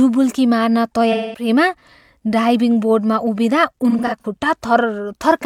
डुबुल्की मार्न तयार प्रेमा डाइभिङ बोर्डमा उभिँदा उनका खुट्टा थरथर